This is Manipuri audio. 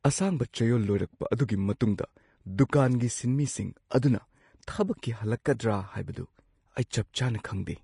ꯑꯁꯥꯡꯕ ꯆꯌꯣꯜ ꯂꯣꯢꯔꯛꯄ ꯑꯗꯨꯒꯤ ꯃꯇꯨꯡꯗ ꯗꯨꯀꯥꯟꯒꯤ ꯁꯤꯟꯃꯤꯁꯤꯡ ꯑꯗꯨꯅ ꯊꯕꯛꯀꯤ ꯍꯜꯂꯛꯀꯗ꯭ꯔ ꯍꯥꯢꯕꯗꯨ ꯑꯩ ꯆꯞ ꯆꯥꯅ ꯈꯪꯗꯦ ꯫